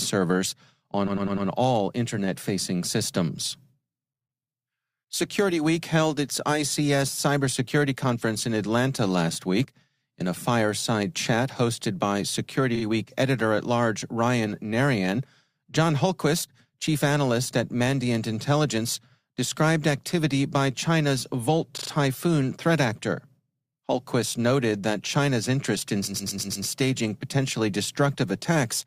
servers on all internet facing systems. Security Week held its ICS Cybersecurity Conference in Atlanta last week. In a fireside chat hosted by Security Week editor at large Ryan Naraine, John Hultquist, chief analyst at Mandiant Intelligence, described activity by China's Volt Typhoon threat actor. Hultquist noted that China's interest in staging potentially destructive attacks